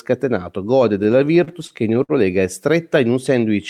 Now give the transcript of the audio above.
scatenato, gode della Virtus che in Eurolega è stretta in un sandwich